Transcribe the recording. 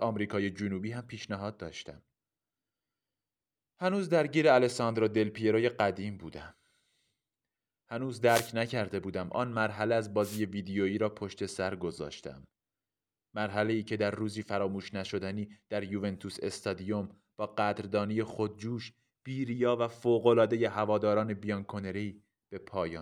آمریکای جنوبی هم پیشنهاد داشتم. هنوز درگیر الیساندرو دل قدیم بودم. هنوز درک نکرده بودم آن مرحله از بازی ویدیویی را پشت سر گذاشتم. مرحله ای که در روزی فراموش نشدنی در یوونتوس استادیوم با قدردانی خودجوش بیریا و فوقالعاده هواداران بیانکونری به پایان